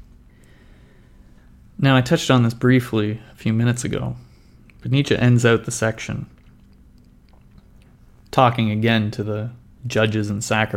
Now, I touched on this briefly a few minutes ago, but Nietzsche ends out the section talking again to the judges and